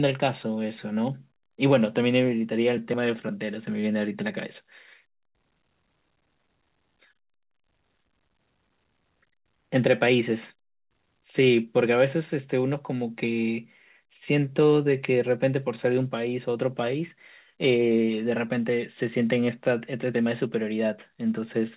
al caso eso, ¿no? Y bueno, también evitaría el tema de fronteras, se me viene ahorita a la cabeza. Entre países. Sí, porque a veces este, uno como que siento de que de repente por ser de un país a otro país, eh, de repente se sienten esta, este tema de superioridad. Entonces,